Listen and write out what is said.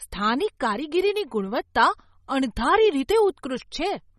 સ્થાનિક કારીગરીની ગુણવત્તા અણધારી રીતે ઉત્કૃષ્ટ છે.